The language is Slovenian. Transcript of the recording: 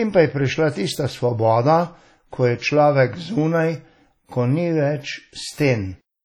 pa je prišla tista svoboda, ko je človek zunaj, ko ni več sten ...